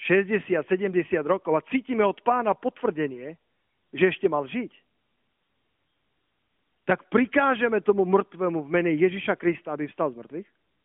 60, 70 rokov a cítime od pána potvrdenie, že ešte mal žiť, tak prikážeme tomu mŕtvemu v mene Ježiša Krista, aby vstal z mŕtvych?